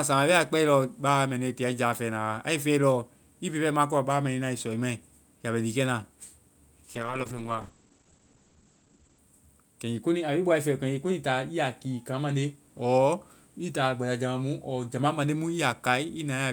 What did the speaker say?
sámaa kpɛe lɔɔ báwaa mɛ nu i tia i ja fɛna wa. A i fɛe lɔɔ, báwaa mɛ nui na ai sɔ i mai. Kɛ a bɛ liikɛ na kɛ a wa lɔŋeŋ wa. Kɛ i konii-hiŋi i woa, kɛ i konii taa i ya kii kaŋ mande ɔɔ i taa hiŋi gbasajambá mu ɔɔ jambá mande mu, i ya kaai i na i ya